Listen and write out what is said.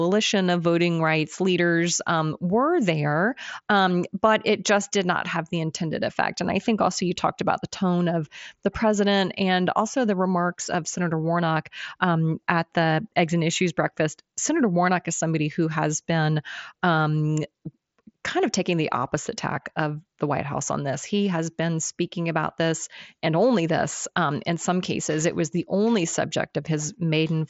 coalition of voting rights leaders um, were there, um, but it just did not have the intended effect. And I think also you talked about the tone of the president and also the remarks of Senator Warnock um, at the Eggs and Issues breakfast. Senator Warnock is somebody who has been um, kind of taking the opposite tack of the White House on this. He has been speaking about this and only this. Um, in some cases, it was the only subject of his maiden